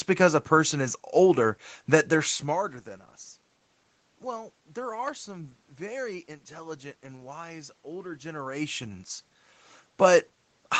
because a person is older, that they're smarter than us. Well, there are some very intelligent and wise older generations, but